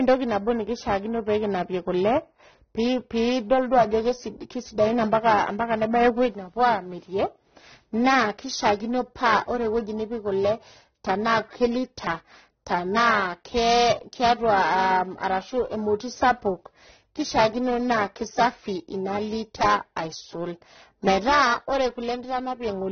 entoki nabo nikishaakino peekinapie kule, piidol duo ajo kesidain ompaka nebaya ewueji napuo aamirie naa keishaakino paa ore ewueji nipik ile tanaa kee lita, tanaa kee arashu emoti sapuk ,keishaakino naa kesafi inalita aisul, metaa ore kule nitanapie